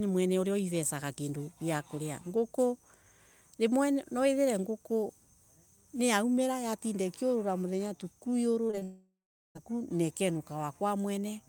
ni mwene uria uivecaga kindu gia kuria. Nguku rimue nawithirie nguku niaumira yatinda ikiurura muthenya tuku na ikenuka wa kwa mwene